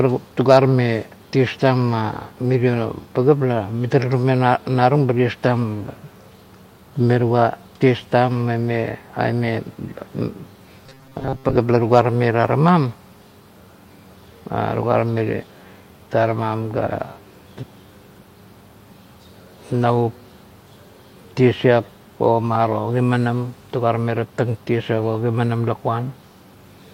tugatame tieg tang mma mirie pagap la tumme na narung meba ties tang ma, me tuga ties tang me pagap la tuga tame traraam ga nanavup tiesiap o kimanam tuga tame tapta tiesiap o kimanam lakuan.